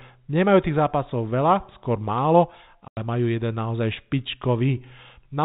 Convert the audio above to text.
nemajú tých zápasov veľa, skôr málo, ale majú jeden naozaj špičkový.